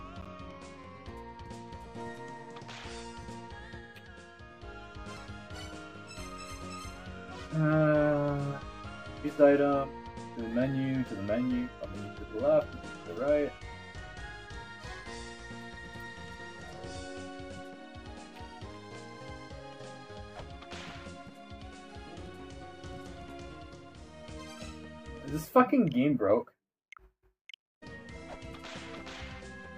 Is this fucking game broke?